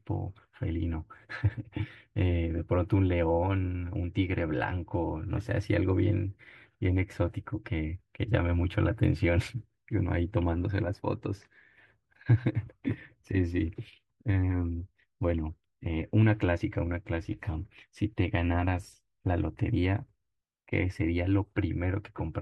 tipo felino. Eh, de pronto un león, un tigre blanco, no sé, así algo bien, bien exótico que, que llame mucho la atención y uno ahí tomándose las fotos. Sí, sí. Em, bueno, eh, una clásica, una clásica. Si te ganaras la lotería, ¿qué sería lo primero que